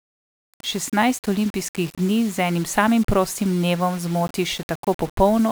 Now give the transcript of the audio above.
Šestnajst olimpijskih dni z enim samim prostim dnevom zmoti še tako popolno